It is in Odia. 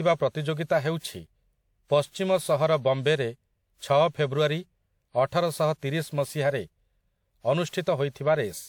ପ୍ରତିଯୋଗିତା ହେଉଛି ପଶ୍ଚିମ ସହର ବମ୍ବେରେ ଛଅ ଫେବୃଆରୀ ଅଠରଶହତିରିଶ ମସିହାରେ ଅନୁଷ୍ଠିତ ହୋଇଥିବା ରେସ୍ ।